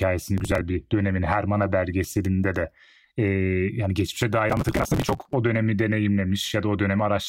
hikayesini, güzel bir dönemin Hermana belgeselinde de e, yani geçmişe dair anlatırken aslında birçok o dönemi deneyimlemiş ya da o dönemi araştırmış